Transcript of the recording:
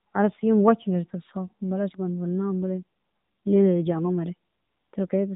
halas wocindire tigisoo ambelas gonumare lede duro jaŋimare. Ti kee